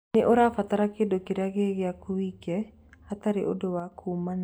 Nĩ ũrabatara kĩndũ kĩrĩa gĩ gĩaku wike, hatarĩ ũndũ wa kuuma